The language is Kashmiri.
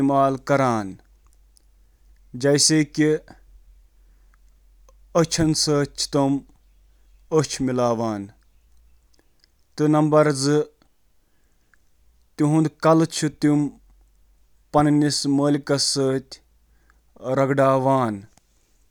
استعمال یِوان کرنہٕ، 'ژٕ چھُکھ مےٚ'۔